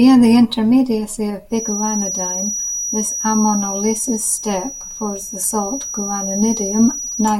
Via the intermediacy of biguanidine, this ammonolysis step affords the "salt" guanidinium